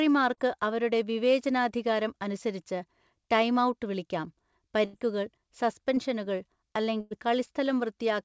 റഫറിമാർക്ക് അവരുടെ വിവേചനാധികാരം അനുസരിച്ച് ടൈംഔട്ട് വിളിക്കാം; പരിക്കുകൾ, സസ്പെൻഷനുകൾ അല്ലെങ്കിൽ കളിസ്ഥലം വൃത്തിയാക്കൽ